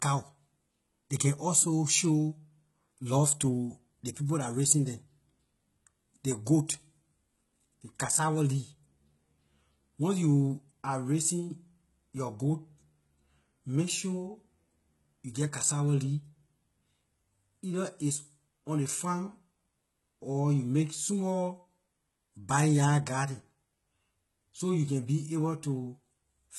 cow, dey can also show love to ley people dah raising them. The goat, the cassava leaf, once you are raising yor goat, make sure you geh cassava leaves, either it's on ley farm or you make small backyard garden so you can be able to